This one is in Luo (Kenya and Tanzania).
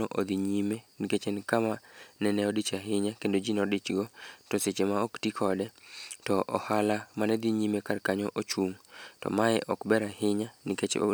odhi nyime nikech en kama nene odich ahinya, kendo ji nodich go. To seche ma ok ti kode, to ohala mane dhi nyime kar kanyo ochung'. To mae ok ber ahinya nikech